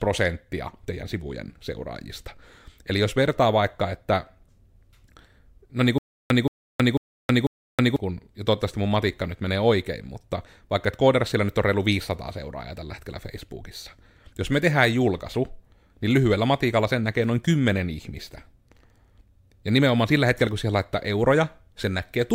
prosenttia teidän sivujen seuraajista. Eli jos vertaa vaikka, että no niin kuin kuin, ja toivottavasti mun matikka nyt menee oikein, mutta vaikka, että Codersilla nyt on reilu 500 seuraajaa tällä hetkellä Facebookissa. Jos me tehdään julkaisu, niin lyhyellä matikalla sen näkee noin 10 ihmistä. Ja nimenomaan sillä hetkellä, kun siellä laittaa euroja, sen näkee